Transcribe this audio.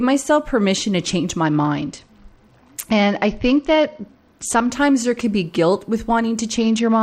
myself permission to change my mind. And I think that sometimes there could be guilt with wanting to change your